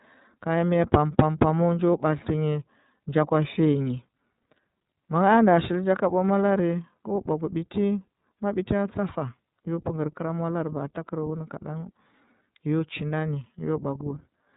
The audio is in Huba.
kayan miya pam pam pam njo batliti nyi nja kwa fiya nyi ma ea nda shili nja ka bwa molare ko bwa gu biti ma biti tsafa njo pekɚr kɚra molare ba a taker wuni kaɗan yo chinda ni yo bwa gu